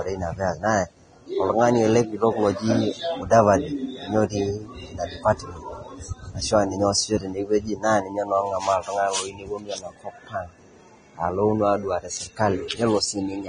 oltungani ele oji mudavadi otii ine ashu aa ninye oosisho teneweji nengamaa iltung'anak nelo sininye